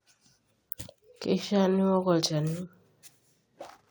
keishaa niok olchani